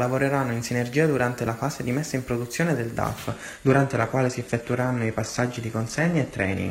lavoreranno in sinergia durante la fase di messa in produzione del DAF, durante la quale si effettueranno i passaggi di consegna e training.